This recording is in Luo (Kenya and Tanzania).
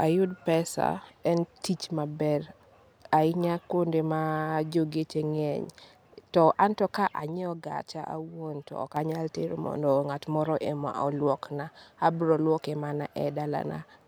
ayud pesa en tich maber ahinya kuonde ma jogeche ng'eny. To anto ka anyiew gacha awuon to ok anyal tero mondo ng'at moro ema oluokna, abro luoke mana e dalana